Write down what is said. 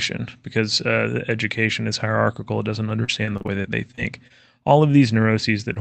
because uh, education is hierarchical. It doesn't understand the way that they think. All of these neuroses that